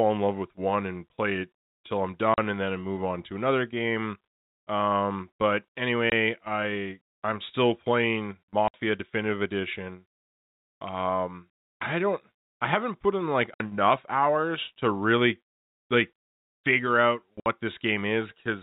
fall in love with one and play it till I'm done, and then I move on to another game. Um, but anyway, I I'm still playing Mafia Definitive Edition. Um, I don't I haven't put in like enough hours to really like figure out what this game is because